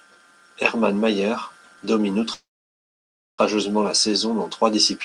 Hermann Maier domine outrageusement la saison dans trois disciplines